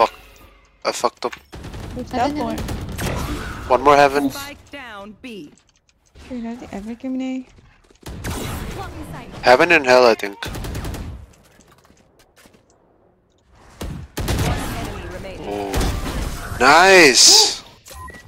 I fucked up. One more heaven. down B. Heaven and hell, I think. Oh. Nice!